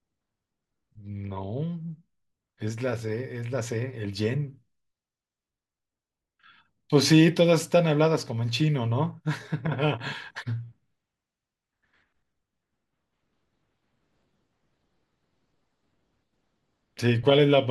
No, es la C, es la C, el yen. Pues sí, todas están habladas como en chino, ¿no? Sí, ¿cuál es la